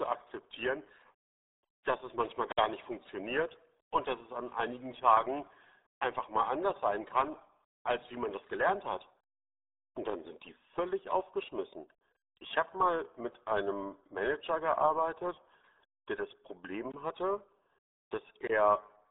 akzeptieren, dass es manchmal gar nicht funktioniert und dass es an einigen Tagen einfach mal anders sein kann, als wie man das gelernt hat. Und dann sind die völlig aufgeschmissen. Ich habe mal mit einem Manager gearbeitet, der das Problem hatte, dass er